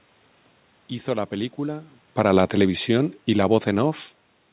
Hizo la película para la televisión y la voz en off